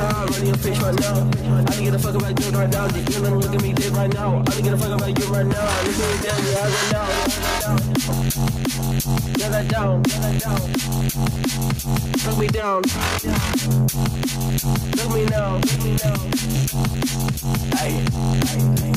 time, run your face right now. I don't give a fuck about you right now. You're The alien look at me dead right now. I don't give a fuck about you right now. Look at me dead right now. Yeah, that down. Look me down. Look me now.